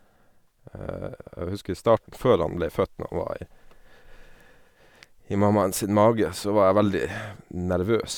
Jeg husker starten før han ble født, når han var i i mammaen sin mage, så var jeg veldig nervøs.